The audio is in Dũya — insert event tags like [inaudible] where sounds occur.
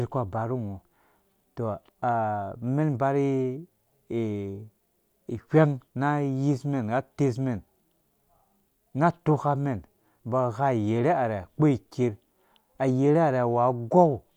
aba ru ungo tɔ [hesitation] umen inba ri ihweng na ayismɛn na atɛsmɛn na atokamɛn umbo agha ayerheha rɛ akpo iker ayɛrhe ha rɛ awu agou